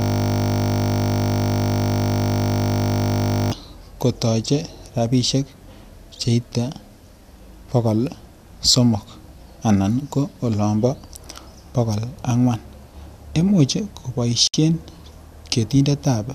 kotoche rabishek cheite bokol somok ananko olon bo bokol angwan, imuch koboishen ketindetab